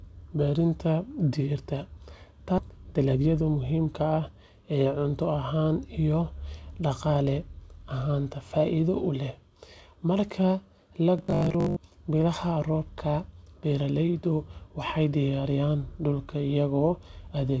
beerista digirta, taasoo dalagyada muhiimka ah ee cunto ahaan iyo dhaqaale ahaanba faa’iido u leh. Marka la gaaro bilaha roobka, beeraleydu waxay diyaariyaan dhulka iyagoo